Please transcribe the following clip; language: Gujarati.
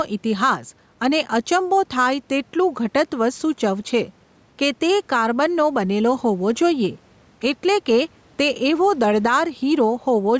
ઇતિહાસ, અને અચંબો થાય તેટલું ઘટત્વ સૂચવ છે, કે તે કાર્બનનો બનેલો હોવો જોઈયે, એટલે કે તે એવો દળદાર હિરો હોવો